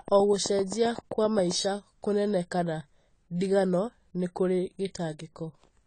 o gucejia kwa maica kũnene kana ndigano nĩ kũrĩ ngĩtangĩko.